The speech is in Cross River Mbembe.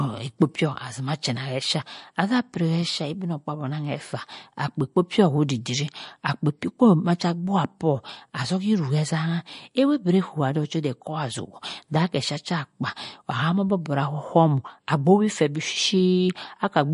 ekpo phio azi na chi na esha azah pirah esua igbimo-gkpaasi onangho effa akpo kpo pio kho di diri akpo pio cho masah abua pio azohi irruh ezangha eweh bireh kowah doh odey ikowazi wohd dha ki esha soh akpay ahumo obaborah ohumo agbowo bi shi akha